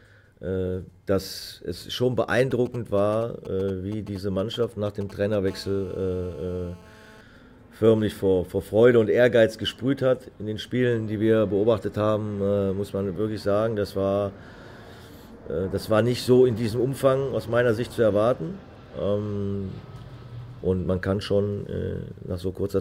äh, dass es schon beeindruckend war, äh, wie diese Mannschaft nach dem Trainerwechsel äh, äh, förmlich vor, vor Freude und Ehrgeiz gesprüht hat. In den Spielen, die wir beobachtet haben, äh, muss man wirklich sagen, das war äh, das war nicht so in diesem Umfang aus meiner Sicht zu erwarten. Ähm, und man kann schon äh, nach so kurzer